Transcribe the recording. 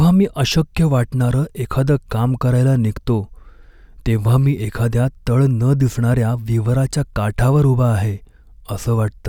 मी अशक्य वाटणारं एखादं काम करायला निघतो तेव्हा मी एखाद्या तळ न दिसणाऱ्या विवराच्या काठावर उभा आहे असं वाटतं.